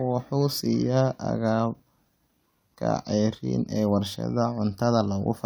waxa uu siiya agabka ceeriin ee warshadaha cuntada lagu